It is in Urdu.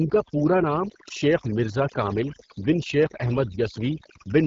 ان کا پورا نام شيخ ميرزا كامل بن شيخ احمد يسوى بن